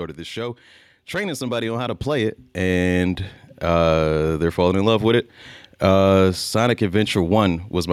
started this show, training somebody on how to play it, and uh, they're falling in love with it. Uh, Sonic Adventure One was my